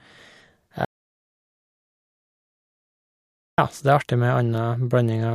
Ja, så det er artig med ei anna blanding